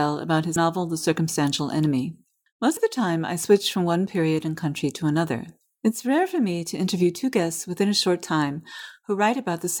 Bell about his novel The Circumstantial Enemy. Most of the time, I switch from one period and country to another. It's rare for me to interview two guests within a short time who write about the